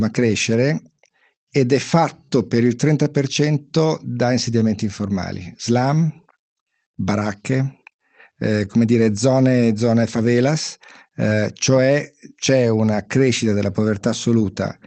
a crescere ed è fatto per il 30% da insediamenti informali, slam, baracche, eh, come dire, zone, zone favelas, eh, cioè c'è una crescita della povertà assoluta